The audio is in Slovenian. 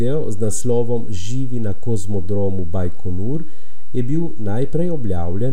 z naslovom Živi na kozmodromu Bajkonur je bil najprej objavljen